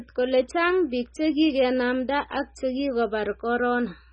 kole chang' biik che kikenamda ak che kikobar Corona